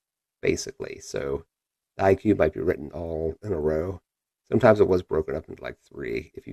basically so the iq might be written all in a row sometimes it was broken up into like three if